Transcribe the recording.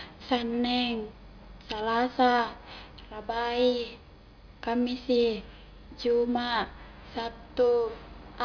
Sanneng, salasa, rabai, kammisi, juma' sattu,